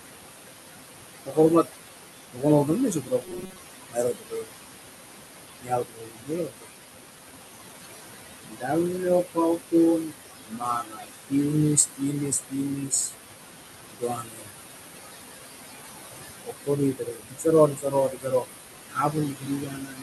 okorumat okonoton ne suprapuimu naira tokorio, niabe tokorio muiro roko n'dave na paup tom mara kinis. kinis, kinis, duangin. Okori tera dikaro dikaro dikaro apun diki dibanan